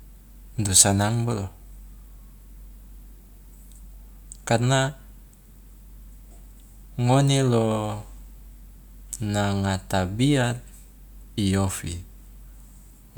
du sanang bolo, karena ngone lo nanga tabiat i ofi